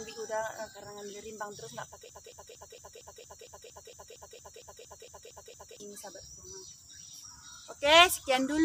bi udah eh, karena ngambil rimbang terus nggak pakai ini sahabat rumah oke sekian